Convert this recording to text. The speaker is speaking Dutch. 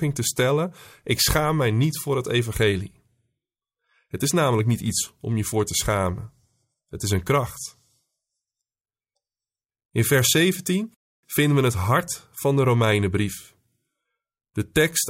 te stellen: Ik schaam mij niet voor het evangelie. Het is namelijk niet iets om je voor te schamen. Het is een kracht. In vers 17 vinden we het hart van de Romeinenbrief. De tekst